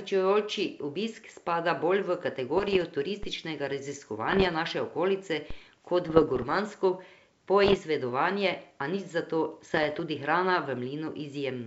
pričujoči obisk spada bolj v kategorijo turističnega raziskovanja naše okolice kot v gurmansko poizvedovanje, a nič zato, saj je tudi hrana v mlinu izjemna.